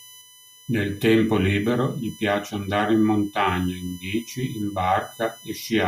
Nel tempo libero gli piace andare in montagna, in bici, in barca e sciare.